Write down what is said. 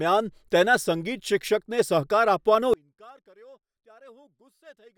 દરમિયાન તેના સંગીત શિક્ષકને સહકાર આપવાનો